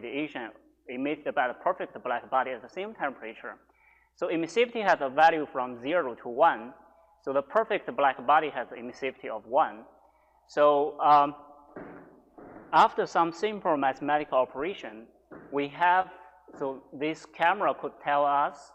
radiation emitted by the perfect black body at the same temperature. So emissivity has a value from 0 to 1. So the perfect black body has emissivity of 1. So um, after some simple mathematical operation, we have, so this camera could tell us